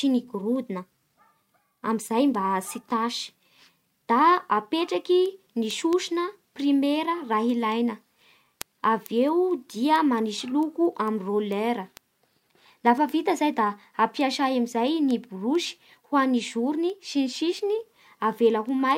ny gorodona amin'izay mba tsy tasy, da apetraky ny sosna primera raha ialaina, dia avy eo manisy loko amin'ny rouleura, lafa vita zay da ampiasay amin'izay ny borosy ho amin'ny zorony sy ny sisiny avela ho